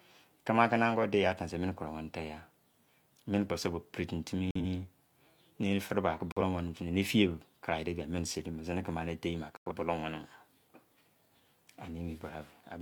keme ango da yese mene koro ke koromene, mena presi pena fimi, ye fa de bra ki bulu wene mune eni emi bra.